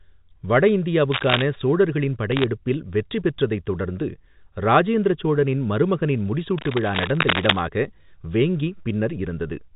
வட இந்தியாவுக்கான சோழர்களின் படையெடுப்பில் வெற்றி பெற்றதைத் தொடர்ந்து, ராஜேந்திர சோழனின் மருமகனின் முடிசூட்டு விழா நடந்த இடமாக வேங்கி பின்னர் இருந்தது.